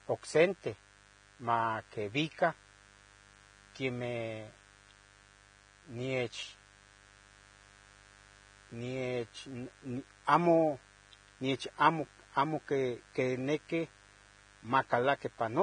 ocsente ma quibica queme niech, niech ni ni, amo quiniqui macalaqui pan